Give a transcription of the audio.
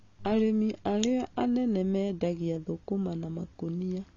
Arĩmi arĩa a nene mendagia thũkũma na makũnia.